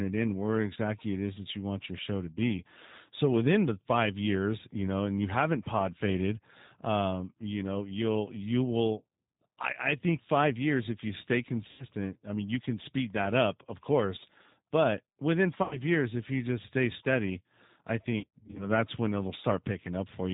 it in where exactly it is that you want your show to be so within the five years you know and you haven't pod faded um you know you'll you will I, I think five years, if you stay consistent, I mean, you can speed that up, of course, but within five years, if you just stay steady, I think, you know, that's when it'll start picking up for you.